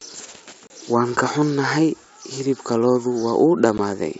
Waan ka xunahay, hilibkii lo'da wuu dhammaaday.